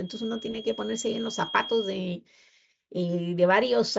Entonces uno tiene que ponerse ahí en los zapatos de, eh, de varios